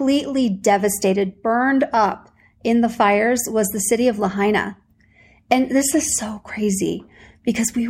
completely devastated, burned up in the fires, was the city of Lahaina. And this is so crazy because we